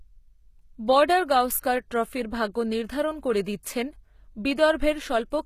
বর্ডারগাওস্কর ট্রফির ভাগ্য নির্ধারণ করে দিচ্ছেনবিদর্ভের স্বল্পখ্যাত